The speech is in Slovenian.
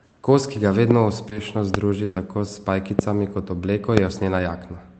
Kos, ki ga vedno uspešno združi tako s pajkicami kot obleko, je usnjena jakna.